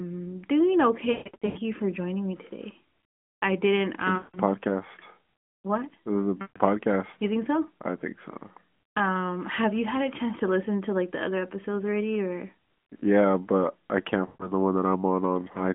Um, doing okay. Thank you for joining me today. I didn't. It's a um, big podcast. What? This is a big podcast. You think so? I think so. Um, have you had a chance to listen to like the other episodes already, or? Yeah, but I can't the one that I'm on on iTunes.